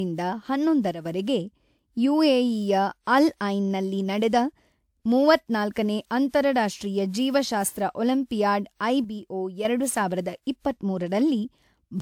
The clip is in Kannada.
ಹನ್ನೊಂದ ರವರೆಗೆ ಯುಎಇಯ ಅಲ್ ಐನ್ ನಲ್ಲಿ ನಡೆದ ಮೂವತ್ತ್ನಾಲ್ಕನೇ ಅಂತರರಾಷ್ಟ್ರೀಯ ಜೀವಶಾಸ್ತ್ರ ಒಲಿಂಪಿಯಾಡ್ ಐಬಿಒ ಎರಡು ಸಾವಿರದ ಇಪ್ಪತ್ತ್ಮೂರು ರಲ್ಲಿ